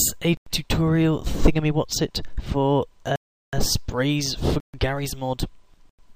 a tutorial thingamy what's it for uh, sprays for Garry's mod,